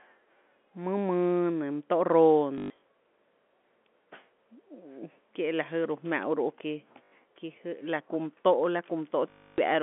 my mýý, mý tó’ roo nɇ, kie’ lajy ro’ jmⱥ kíe’ la kú my tó’ kuⱥ’